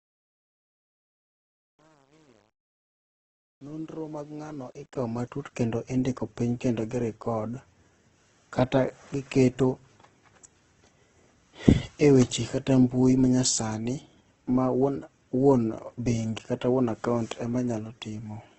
mar ariyo, nonro mag ngano ikao matut kendo indiko piny kendo gi record kata giketo e weche kata mbui manyasani ma wuon bengi kata wuon akaunt ema nyalo timo